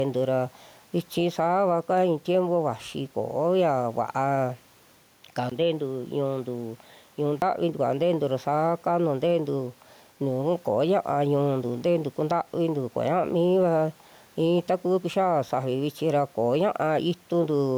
ra, vichi sava kaa i'i tiempo vaxi kooya va'a ka tentu ñu'untu, ñu'un tavi tikua nteentu ra saa ka nuu teentu, nuu koña'a ñu'untu teentu kuntavintu koña'a miiva i'i ta ku kixia safi vichi ra, koña'a ituntu